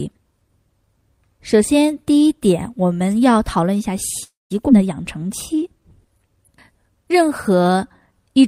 首先，第一点，我们要讨论一下习惯的养成期。任何一